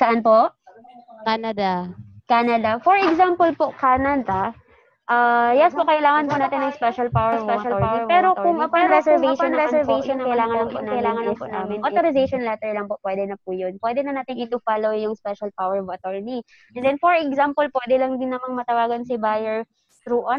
saan po? Canada. Canada. For example po, Canada, uh, yes po, kailangan po natin ng special power of attorney. Pero kung upon reservation naman po, yung kailangan lang po namin is um, authorization letter lang po, pwede na po yun. Pwede na natin ito follow yung special power of attorney. And then, for example pwede lang din namang matawagan si buyer through